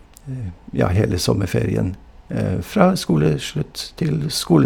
Ja, hele sommerferien fra skoleslutt til skolestart